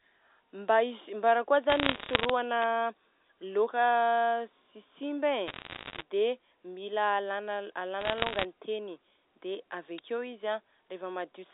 Mba hisii mbarakôa zany hisorohana lôka tsy simba e dia mila alana malôngany i teny dia avieko izy an revô madio